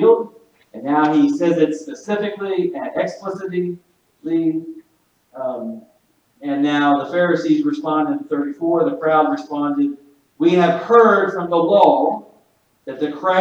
revealed. And now he says it specifically and explicitly. Um, and now the Pharisees responded in 34. The crowd responded, "We have heard from the law that the Christ